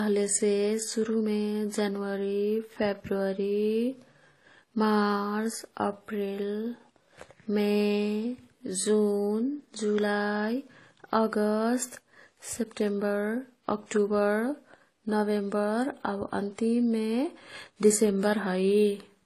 लह्लेसे सुरुमे जनवरी, फेब्रुअरी, मार्च, अप्रिल, मे, जुन, जुलाई, अगस्त, सेप्टेम्बर, अक्टुबर, नोभेम्बर आउ अन्तिम मे डिसेम्बर है।